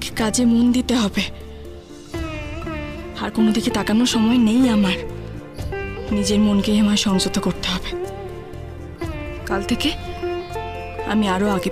কাজে মন দিতে হবে আর কোনো দিকে তাকানোর সময় নেই আমার নিজের মনকেই আমার সংযত করতে হবে কাল থেকে আমি আরও আগে